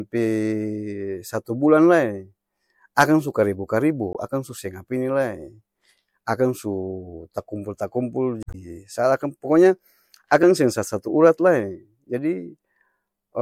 sampe satu bulan lai, akang su karibo-karibo, akang su seng apa ini lai, akang su takumpul-takumpul jadi poko nya akang seng sa-satu urat lae, jadi